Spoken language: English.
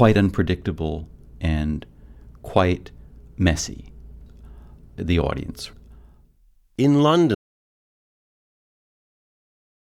quite unpredictable and quite messy the audience. In London,